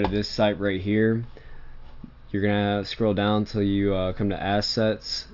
to this site right here, you're gonna scroll down till you uh, come to assets.